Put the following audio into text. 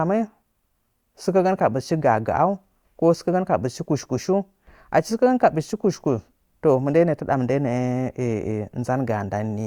kammɨ, sɨkəgən ka ɓɨzchi ga'a ga'au ko sɨkəgən ka ɓɨzchi kush kushu? To achi sɨkəgən ka ɓɨzchi kush kush, to mɨndəə nə'ə taɗa mɨndəə nə'ə nzan gaa ndan nii.